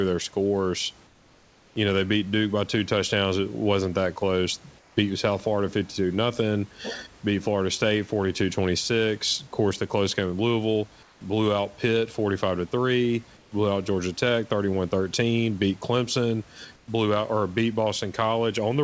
their scores, you know, they beat Duke by two touchdowns. It wasn't that close. Beat South Florida 52 nothing. Beat Florida State 42 26. Of course, the close game with Louisville. Blew out Pitt 45 to 3. Blew out Georgia Tech 31 13. Beat Clemson. Blew out or beat Boston College on the